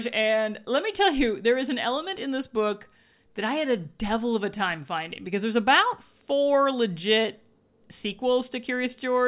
And let me tell you, there is an element in this book that I had a devil of a time finding because there's about four legit sequels to Curious George